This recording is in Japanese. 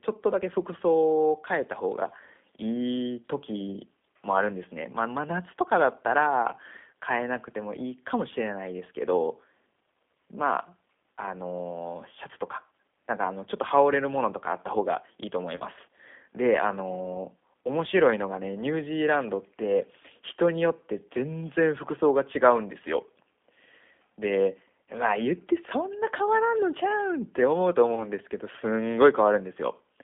ょっとだけ服装を変えた方がいい時もあるんですね。まあ、真夏とかだったら変えなくてもいいかもしれないですけどまああのー、シャツとかなんかあのちょっと羽織れるものとかあった方がいいと思います。であのー面白いのがねニュージーランドって人によって全然服装が違うんですよ。でまあ言ってそんな変わらんのちゃうんって思うと思んですけどすんごい変わるんですよ。